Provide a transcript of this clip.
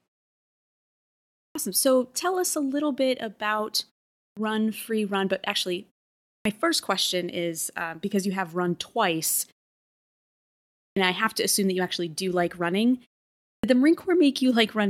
Awesome. So tell us a little bit about Run Free Run. But actually, my first question is uh, because you have run twice, and I have to assume that you actually do like running. Did the Marine Corps make you like